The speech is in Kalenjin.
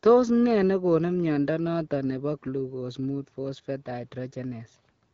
Tos ne negonu mnyondo noton nebo glucose 5 phosphate dehydrogenase